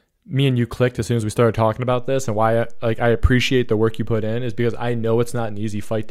me and you clicked as soon as we started talking about this and why like I appreciate the work you put in is because I know it's not an easy fight